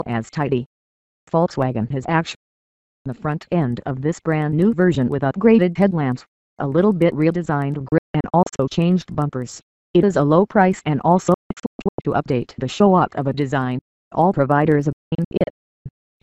as tidy. Volkswagen has actually the front end of this brand new version with upgraded headlamps, a little bit redesigned grille and also changed bumpers. It is a low price and also excellent way to update the show-up of a design. All providers obtain it done,